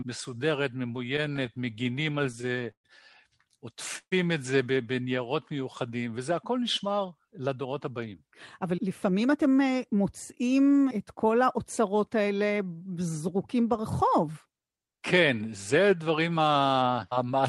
מסודרת, ממוינת, מגינים על זה, עוטפים את זה בניירות מיוחדים, וזה הכל נשמר לדורות הבאים. אבל לפעמים אתם אה, מוצאים את כל האוצרות האלה זרוקים ברחוב. כן, זה הדברים